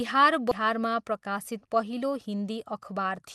बिहारबन्धु बिहारमा प्रकाशित पहिलो हिन्दी अखबार